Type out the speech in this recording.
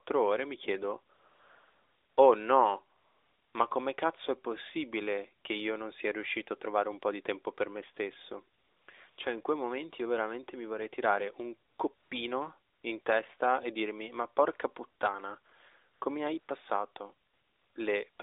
4 ore mi chiedo, oh no, ma come cazzo è possibile che io non sia riuscito a trovare un po' di tempo per me stesso? Cioè in quei momenti io veramente mi vorrei tirare un coppino in testa e dirmi, ma porca puttana, come hai passato le